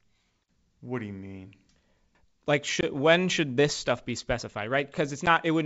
What do you mean? Like, should, when should this stuff be specified, right? Because it's not, it wouldn't